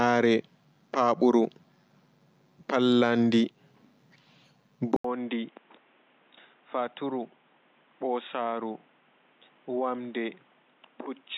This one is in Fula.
nyaare, paaɓuru, pallaandi, bondi, faturu, ɓosaaru, wamde, puccu,